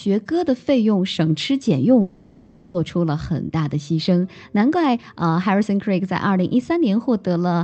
学歌的费用省吃俭用，做出了很大的牺牲。难怪呃，Harrison Craig 在二零一三年获得了